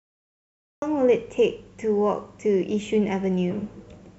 long will it take to walk to Yishun Avenue